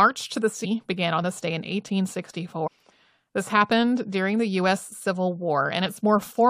March to the Sea began on this day in 1864. This happened during the U.S. Civil War, and it's more